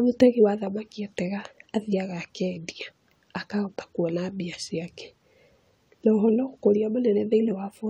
mũtegi wa thamaki atega, athiaga akendia, akahota kuona mbia ciake. Na oho no ũkũria mũnene mũno thĩ-inĩ wa